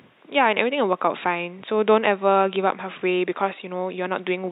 ya and everything work out fine so don't ever give up of free because you know you are not doing